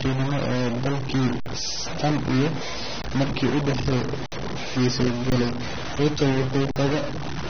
madaxtinimo ee dalkaas. Tan iyo markii uu xafiiska galay, Ruto wuxuu xooga